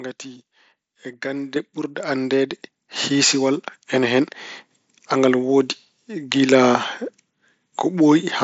Ngati gannde burɗe anndeede hiisowal ina hen. Angal woodi kilaa ko ɓooyi